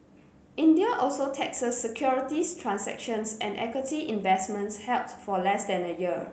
India also taxes securities transactions and equity investments held for less than a year